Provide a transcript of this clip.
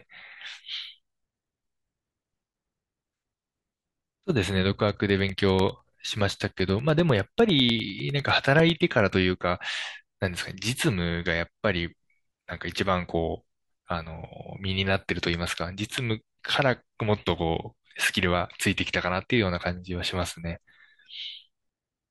ね。そうですね、独学で勉強しましたけど、まあでもやっぱり、なんか働いてからというか、なんですかね、実務がやっぱり、なんか一番こう、あの、身になってると言いますか、実務からもっとこう、スキルはついてきたかなっていうような感じはしますね。